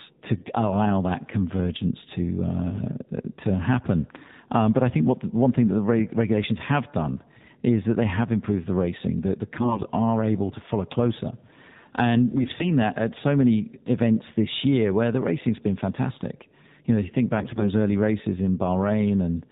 to allow that convergence to uh, to happen. Um, but I think what the, one thing that the re- regulations have done is that they have improved the racing. That the cars are able to follow closer, and we've seen that at so many events this year where the racing's been fantastic. You know, if you think back to those early races in Bahrain and